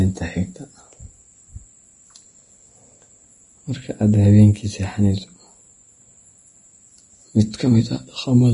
maalinta xigta. Marka aad habeenkii seexanayso, mid ka mid ah dhaqamada